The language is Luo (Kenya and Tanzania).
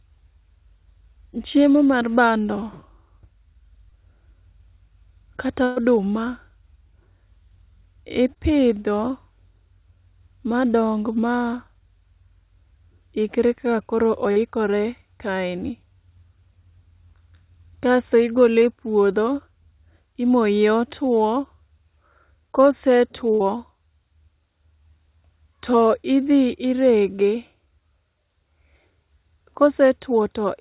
Chiemo mar bando kata oduma ipidho madong ma ikre kaka koro oikore kaeni kaso igole epuodho imoye otuo kosetuo, to idhi irege kosetuo to